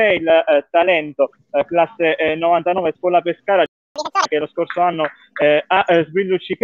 il talento classe 99 Scuola Pescara, difensore difensore che lo scorso anno eh, ha eh,